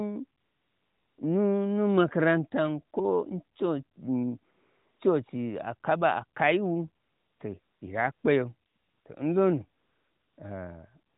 makrantan kwo n-n churchi nnn churchi aka ɓe akayi wun to yita kpe yem to nlo nu um a